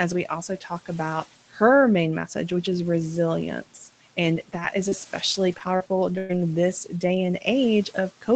as we also talk about her main message, which is resilience. And that is especially powerful during this day and age of